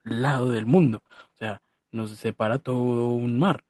lado del mundo, o sea, nos separa todo un mar,